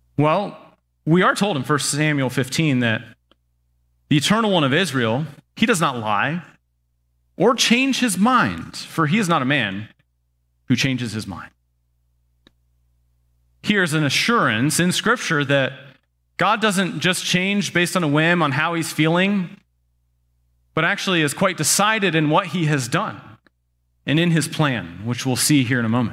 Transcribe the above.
Well, we are told in 1 Samuel 15 that the eternal one of Israel, he does not lie or change his mind, for he is not a man who changes his mind. Here's an assurance in Scripture that God doesn't just change based on a whim on how he's feeling, but actually is quite decided in what he has done and in his plan, which we'll see here in a moment.